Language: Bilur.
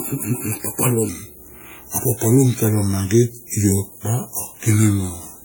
ma papalum papalum tar a magit iot tar ma kidol na